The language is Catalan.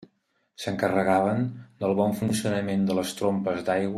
S'encarregaven del bon funcionament de les trompes d'aigua